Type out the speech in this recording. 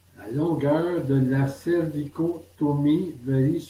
La longueur de la cervicotomie varie